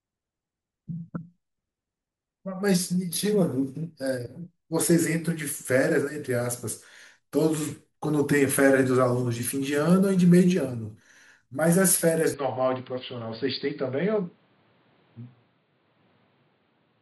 mas me tira uma dúvida. é, vocês entram de férias, né, entre aspas, todos quando tem férias dos alunos de fim de ano e de meio de ano. Mas as férias normal de profissional, vocês têm também? Ou...